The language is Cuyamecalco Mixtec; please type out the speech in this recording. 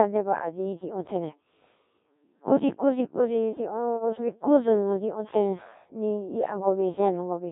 ka ntéé vaꞌa dií diuꞌun tsé ne kúdi kúdikúdii ꞌduvi kúdɨɨn diuꞌun tse ni íꞌa ngo viꞌ genu ngo vi